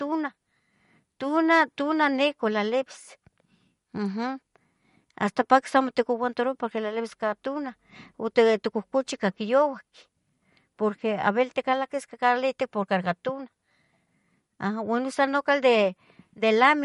tunah, tunah tuna nicu lalibis, uhm, hasta paquis amotcaguantaroua porqui lalibisca tunah, o te ticuhcuchi ca quiyauac, amo bilis itcalaquis calihtic porque cah ca tunah, aha, ua noh sa nucal de, de lamina